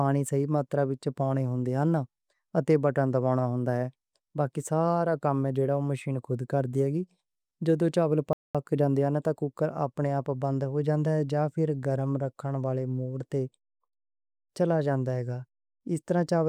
پانی دی صحیح ماترا وِچ پانی پاؤن دی لوڑ ہوندی ہے تے بٹن دبانا ہوندا ہے، باقی سارا کم جڑا مشین خود کر دی ہے گی۔ جدو چاول پک جاندے نے، تب کوکر اپنے آپ بند ہو جاندا یا فیر گرم رکھنے والا موڈ چل جائے گا۔ اِس طرح چاول